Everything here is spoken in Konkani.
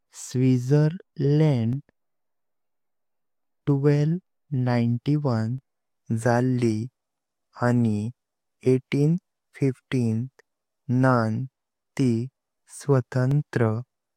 स्विट्जरलैंड बाराशे एक्याणव साली आणि अठराशे पंधरा नंतर ती स्वतंत्र